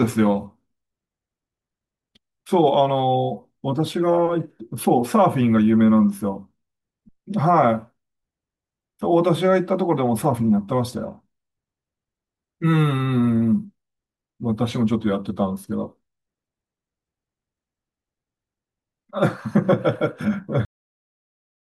うですよ。そう、あの、私が行って、そう、サーフィンが有名なんですよ。はい。そう私が行ったところでもサーフィンやってましたよ。うーん。私もちょっとやってたんですけど。見